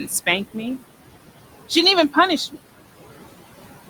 spank me, she didn't even punish me.